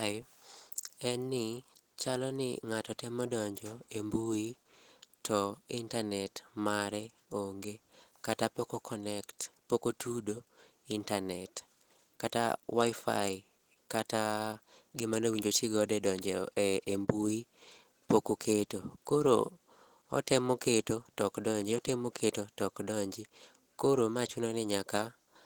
en ni chalo ni ng'ato temo donjo e mbui, to internet mare onge kata pok o connect pok otudo internet, kata WiFi kata gima ne owinjo oti godo edonjo e mbui pok oketo. Koro otemo keto to ok donji, otemo keto to ok donji koro ma chune ni nyaka